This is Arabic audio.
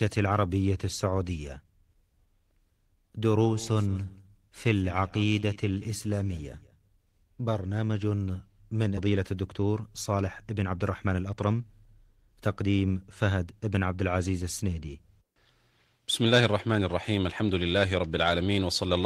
العربية السعودية. دروس في العقيدة الإسلامية. برنامج من فضيلة الدكتور صالح بن عبد الرحمن الأطرم. تقديم فهد بن عبد العزيز السنيدي. بسم الله الرحمن الرحيم، الحمد لله رب العالمين وصلى